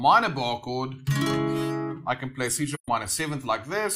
minor bar chord, I can play C sharp minor 7th like this,